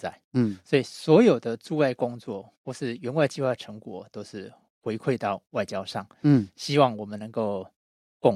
在，嗯，所以所有的驻外工作或是员外计划成果都是回馈到外交上，嗯，希望我们能够巩